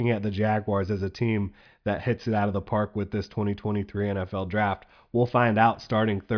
at the Jaguars as a team that hits it out of the park with this 2023 NFL draft? We'll find out starting